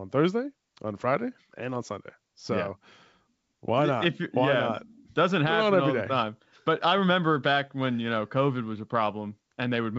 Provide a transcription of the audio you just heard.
on Thursday, on Friday, and on Sunday. So yeah. why not? If why yeah, not? Doesn't happen all the time. But I remember back when you know COVID was a problem, and they would